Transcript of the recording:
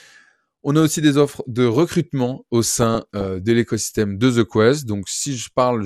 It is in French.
On a aussi des offres de recrutement au sein de l'écosystème de The Quest. Donc si je parle